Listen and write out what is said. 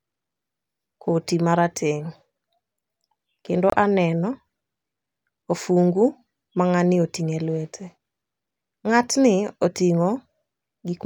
koti marateng' , kendo aneno ofungu ma ng'ani oting'e lwete. Ng'atni oting'o gik